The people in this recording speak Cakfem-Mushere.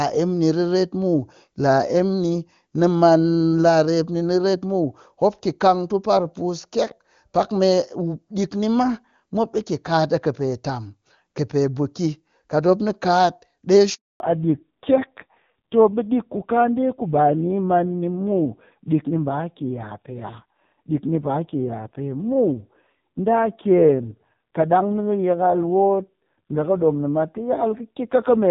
emmni riret muw, la emmni ni man la rep ni riret muw, mop ki kangtu parpus kyek. Pak me ɗik ma mop ɗi ki kat a pe tam kɨ pe buki kat mop ni kat ɗe a ɗik kyek, too ɓe ɗik ku kaɗe ku bani man ni muw ɗik ɓa ki yape'a ɗik ɓa ki yape muw, di a kyen katɗang nikɨ yakal woot nga kɨ ɗom nimat kɨ yakal ka ki ka kɨ